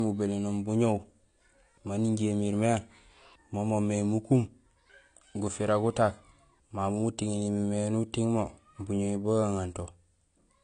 mubénénoom buñoow maan injé imiir mé mo moomé mukum gufira gutak mamu muting nimimé éni uting mo buñowi bugaŋanto.